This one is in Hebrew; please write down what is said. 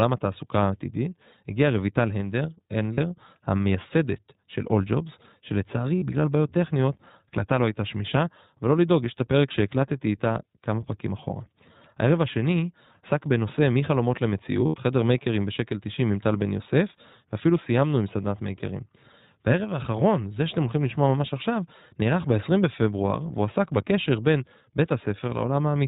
התעסוקה העתידי. הגיעה רויטל הנדר, הנדלר, המייסדת של All Jobs, שלצערי, בגלל בעיות טכניות, הקלטה לא הייתה שמישה, ולא לדאוג, יש את הפרק שהקלטתי איתה כמה פרקים אחורה. הערב השני עסק בנושא מחלומות למציאות, חדר מייקרים בשקל 90 עם טל בן יוסף, ואפילו סיימנו עם סדנת מייקרים. והערב האחרון, זה שאתם הולכים לשמוע ממש עכשיו, נערך ב-20 בפברואר, והוא עסק בקשר בין בית הספר לעולם האמיתי.